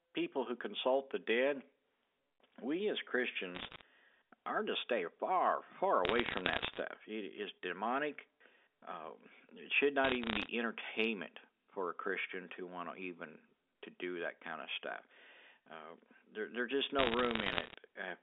people who consult the dead, we as Christians are to stay far, far away from that stuff. It is demonic. Uh, it should not even be entertainment for a Christian to want to even to do that kind of stuff. Uh, there, there's just no room in it uh,